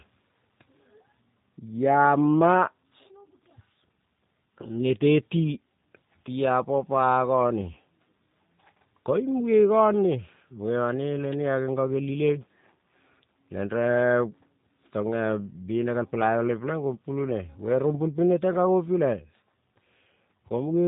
oiama, nete ti apo pa anone, koin muge none banoi lene aneno nel ilen ere tong mune, gopulune rumbul neten ka no pilai